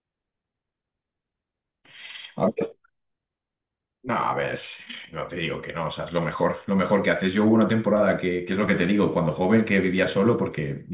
A ver, No, a ver, si- no te digo que no, o sea, es lo mejor, lo mejor que haces. Yo hubo una temporada que, que es lo que te digo, cuando joven que vivía solo, porque